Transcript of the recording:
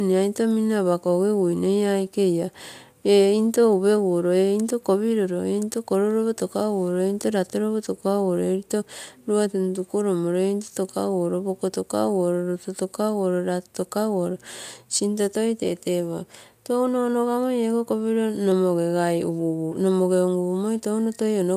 ia into minno apakogiguine ia aike ia ee into upeguoro, ee into kopiropo, ee int koioiopo tokaguoro, ee into latoiopo tokaguoio, ee lito tokaguoro, ee into latoiopo tokaguoio, ee lito tokaguoro lua tuntu koiomoro. Ee into tokaguoro lito, lato tokaguoro, poko tokaguoro loto tokaguoro sin to toi tetepam. Touno onogamoi ego kopo nomogegai toi